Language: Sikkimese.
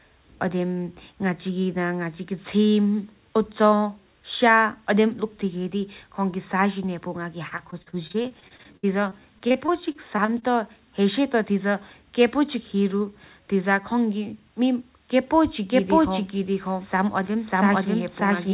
ཧེམ་དེ་གོ་ཨ་བཀྲག་ང་ཡག།